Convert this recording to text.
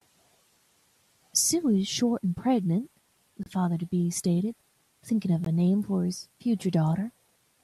"Sue is short and pregnant", the father-to-be stated, thinking of a name for his future daughter.